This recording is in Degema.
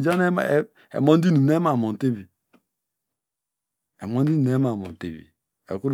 ejabo inum nuemanbotevi emontinumenuemamontevi